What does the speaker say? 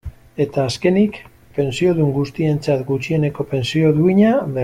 Eta azkenik, pentsiodun guztientzat gutxieneko pentsio duina